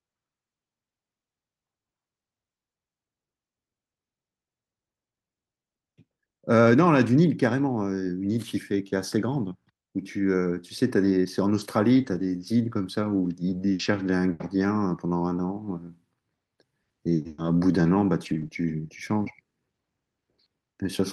Euh, non, là, d'une île carrément, euh, une île qui fait, qui est assez grande, où tu, euh, tu sais, t'as des, c'est en Australie, tu as des îles comme ça où ils, ils cherchent un gardien euh, pendant un an, euh, et à bout d'un an, bah tu, tu, tu changes. Et ça, je